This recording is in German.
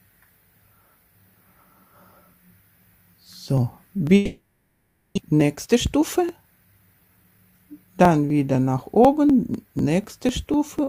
So, bis nächste Stufe, dann wieder nach oben, nächste Stufe